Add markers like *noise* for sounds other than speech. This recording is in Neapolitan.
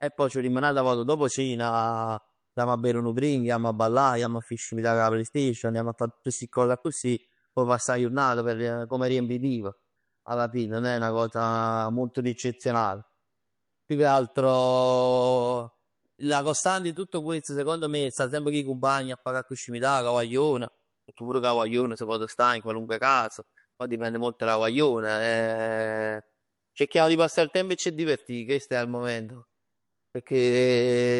E poj c' verimm n'ata vot dopo cena, c' jamm 'a bev 'nu drink, jamm 'a ballà, jamm 'a fa 'e scimità cu 'a playstation, jamm 'a fa tutt sti cos accussì, p' fa passà 'a jurnat, per come riempitivo. Alla fine non è una cosa molto di eccezionale. Più che altro *hesitation* la costante di tutto questo secondo me è sta semp cu 'e cumpagn 'a fa cocc scimità cu 'a guagliona. Pecchè pur cu 'a guagliona s' pot stà in qualunque caso. Pò dipende molto d' 'a guagliona. *hesitation* Cerchiamo di passà il tempo e c' addivertì, questo al momento. Pecchè